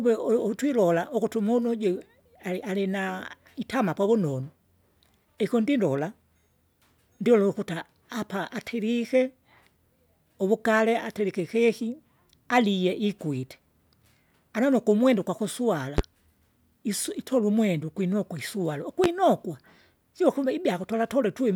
Uve u- utwilola ukutu umunu uju ali- alina, itama powunonu. Ikundundula ndiulu ukuta apa atirike, uwugale atirike keki, alie ikwite, anomoka umwenda ugwakuswala, iswi- itola umwenda gwinokwe iswuala, ukwinokwa, sio ukume ibya kutolatola tu